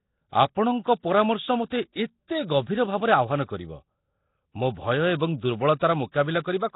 ଆପଣଙ୍କ ପରାମର୍ଶ ମୋତେ ଏତେ ଗଭୀର ଭାବରେ ଆହ୍ୱାନ କରିବ! ମୋ ଭୟ ଏବଂ ଦୁର୍ବଳତାର ମୁକାବିଲା କରିବା